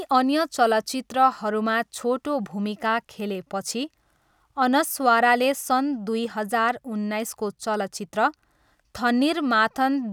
अन्य चलचित्रहरूमा छोटो भूमिका खेलेपछि, अनस्वाराले सन् दुई हजार उन्नाइसको चलचित्र 'थन्निर माथन